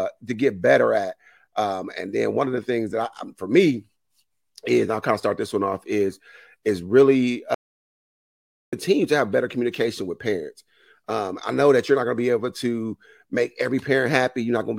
to get better at. Um, and then one of the things that I, for me is I'll kind of start this one off is is really continue to have better communication with parents. Um, I know that you're not going to be able to make every parent happy. You're not going to